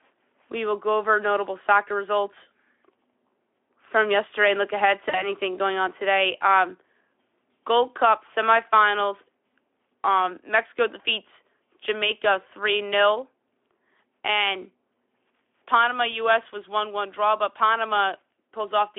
we will go over notable soccer results from yesterday and look ahead to anything going on today. Um, Gold Cup semifinals. Um, Mexico defeats Jamaica 3 0. And Panama US was 1 1 draw, but Panama pulls off